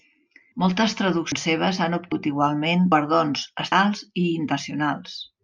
Moltes traduccions seves han obtingut igualment guardons estatals i internacionals.